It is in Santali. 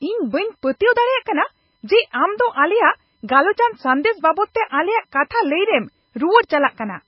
ᱤᱧ ᱵᱟᱹᱧ ᱯᱟᱹᱛᱭᱟᱹᱣ ᱫᱟᱲᱮᱭᱟᱜ ᱠᱟᱱᱟ ᱡᱮ, ᱟᱢ ᱫᱚ ᱟᱞᱮᱭᱟᱜ ᱜᱟᱞᱚᱪᱟᱱ ᱥᱟᱸᱫᱮᱥ ᱵᱟᱵᱚᱫᱛᱮ ᱟᱞᱮᱭᱟᱜ ᱠᱟᱛᱷᱟ ᱞᱟᱹᱭ ᱨᱮᱢ ᱨᱩᱣᱟᱹᱲ ᱪᱟᱞᱟᱜ ᱠᱟᱱᱟ ᱾